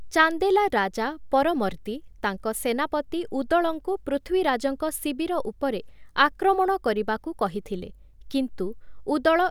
ଚାନ୍ଦେଲା ରାଜା ପରମର୍ଦି ତାଙ୍କ ସେନାପତି ଉଦଳଙ୍କୁ ପୃଥ୍ୱୀରାଜଙ୍କ ଶିବିର ଉପରେ ଆକ୍ରମଣ କରିବାକୁ କହିଥିଲେ, କିନ୍ତୁ ଉଦଳ